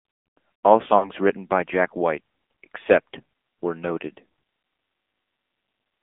All songs written by Jack White except where noted.